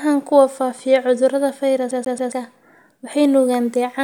ahaan kuwa faafiya cudurrada fayraska. Waxay nuugaan dheecaanka